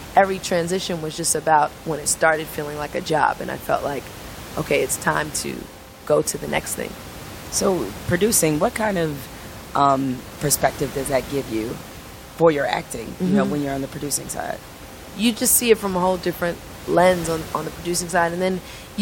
every transition was just about when it started feeling like a job. And I felt like, okay, it's time to go to the next thing. So, producing, what kind of um, perspective does that give you for your acting, mm-hmm. you know, mm-hmm. when you're on the producing side? you just see it from a whole different lens on on the producing side, and then you